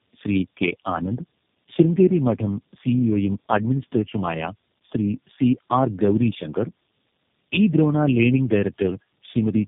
Shri K Anand, Sringeri Math സിഇഒയും അഡ്മിനിസ്ട്രേറ്ററുമായ Shri C R Gowrishankar , E Drona learning director Shrimati